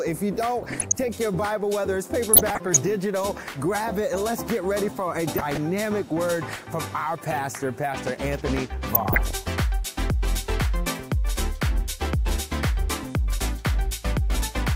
If you don't, take your Bible, whether it's paperback or digital, grab it, and let's get ready for a dynamic word from our pastor, Pastor Anthony Vaughn.